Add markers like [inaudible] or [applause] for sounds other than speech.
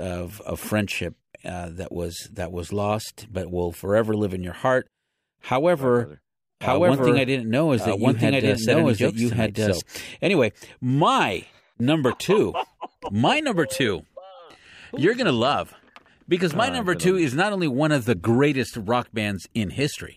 of of friendship uh, that was that was lost but will forever live in your heart. However, uh, one thing I didn't know is that you had uh, said any jokes tonight. So, anyway, my number two. my number [laughs] oh, two. You're going to love because my ah, number two is not only one of the greatest rock bands in history,